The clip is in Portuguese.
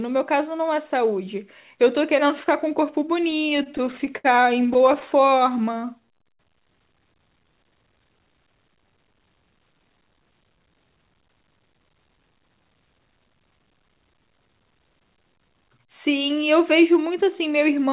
No meu caso, não é saúde. Eu tô querendo ficar com um corpo bonito, ficar em boa forma. Sim, e eu vejo muito assim meu irmão